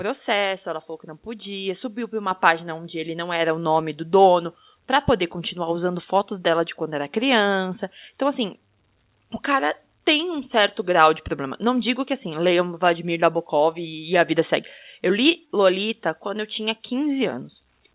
processo, ela falou que não podia, subiu para uma página onde ele não era o nome do dono, para poder continuar usando fotos dela de quando era criança. Então, assim, o cara tem um certo grau de problema. Não digo que, assim, leiam Vladimir Nabokov e, e a vida segue. Eu li Lolita quando eu tinha 15 anos.